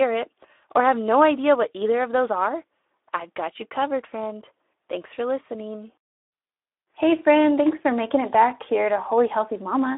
Spirit, or have no idea what either of those are, I've got you covered, friend. Thanks for listening. Hey, friend, thanks for making it back here to Holy Healthy Mama.